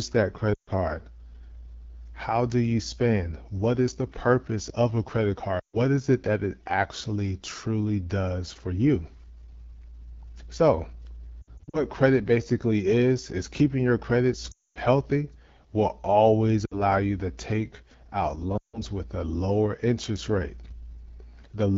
that credit card? How do you spend? What is the purpose of a credit card? What is it that it actually truly does for you? So, what credit basically is, is keeping your credit score healthy will always allow you to take out loans with a lower interest rate the